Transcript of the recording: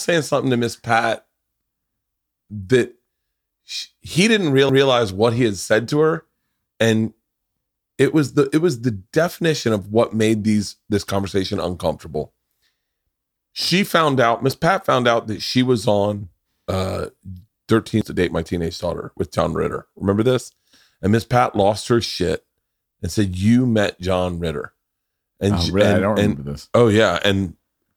saying something to Miss Pat that she, he didn't realize what he had said to her, and it was the it was the definition of what made these this conversation uncomfortable. She found out, Miss Pat found out that she was on uh 13 to Date My Teenage Daughter with John Ritter. Remember this? And Miss Pat lost her shit and said, You met John Ritter. And, oh, really? and I don't and, remember this. Oh, yeah. And